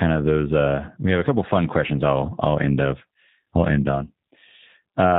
kind of those uh we have a couple fun questions I'll I'll end of I'll end on.